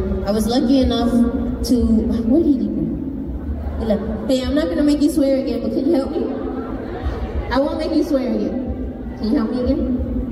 I was lucky enough to, What did he go? hey, I'm not gonna make you swear again, but can you help me? I won't make you swear again. Can you help me again?